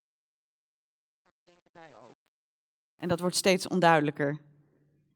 hij. Of in ieder geval, dat denken wij ook. En dat wordt steeds onduidelijker.